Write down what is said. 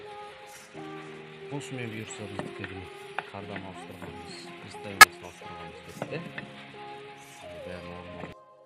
осымен бұйырса біздікі де қардан ауыстырғанбыз кристалмен ауыстырғанбыз депті